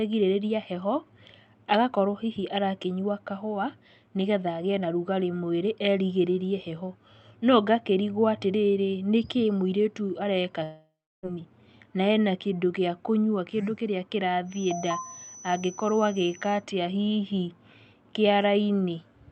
ũregirĩrĩria heho, agakorwo hihi arakĩnyua kahũa, nĩgetha agĩe na rugarĩ mwĩrĩ erigĩrĩrie heho. No ngakĩriguo atĩrĩrĩ, nĩkĩĩ mũirĩtu ũyũ areka Na ena kĩndũ gĩa kũnyua, kĩndũ kĩrĩa kĩrathiĩ nda, angĩkorwo agĩka atĩa hihi kĩara-inĩ?